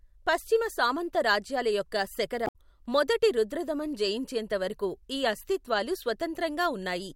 పశ్చిమ సామంత రాజ్యాల యొక్క శక మొదటి రుద్రదమన్ జయించేంత వరకు ఈ అస్తిత్వాలు స్వతంత్రంగా ఉన్నాయి.